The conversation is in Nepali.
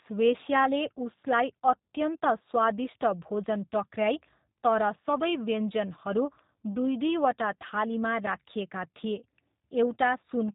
वेश्याले उसलाई अत्यन्त स्वादिष्ट भोजन टक्र्याई तर सबै व्यञ्जनहरू दुई दुईवटा थालीमा राखिएका थिए, एउटा सुनको